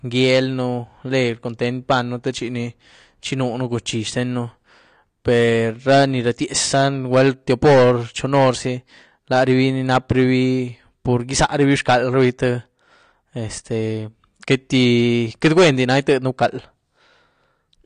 gyieelën legr, content', banyën techini chinuën cun zhí xtenën per ra ni ratyiez za nugwel tyop hor, chon hor zi, larabi nap'rabi pur gizárabi xcalrabi, tí este queity-queity gwuendi na itíëdyën bcal.